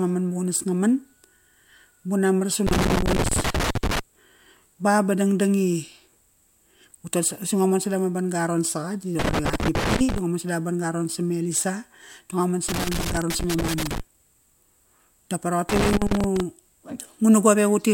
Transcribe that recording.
ama man maqunas nga man. Buna maras una manmaqunas. Ba, ba dangdang i si ngo mon sada ma ban-ga ron saqa di roqori ak ngiapki da ngo mon sadama ban-ga ron sema Elisa, da ngo mon sadama ban-ga ron same manu. Dapa roqote ive aingo ngu nguna govek utir